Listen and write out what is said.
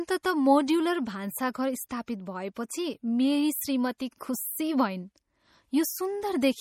अन्ततः मोड्युलर भान्साघर स्थापित भएपछि मेरी श्रीमती खुशी भइन्। यो सुन्दर